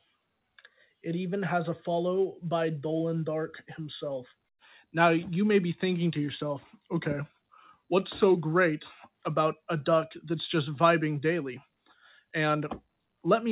It even has a follow by Dolan Dark himself. Now, you may be thinking to yourself, okay, what's so great about a duck that's just vibing daily? And let me